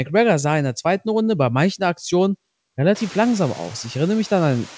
McGregor sah in der zweiten Runde bei manchen Aktionen relativ langsam aus. Ich erinnere mich dann an,